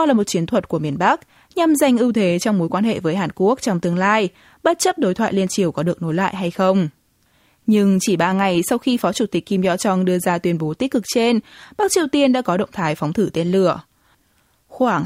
là một chiến thuật của miền Bắc nhằm giành ưu thế trong mối quan hệ với Hàn Quốc trong tương lai, bất chấp đối thoại liên triều có được nối lại hay không. Nhưng chỉ 3 ngày sau khi Phó Chủ tịch Kim Yo-chong đưa ra tuyên bố tích cực trên, Bắc Triều Tiên đã có động thái phóng thử tên lửa. Khoảng